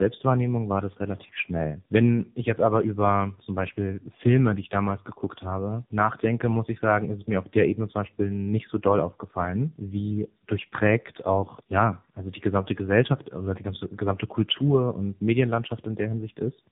Selbstwahrnehmung war das relativ schnell. Wenn ich jetzt aber über zum Beispiel Filme, die ich damals geguckt habe, nachdenke, muss ich sagen, ist es mir auf der Ebene zum Beispiel nicht so doll aufgefallen, wie durchprägt auch, ja, also die gesamte Gesellschaft oder die gesamte Kultur und Medienlandschaft in der Hinsicht ist.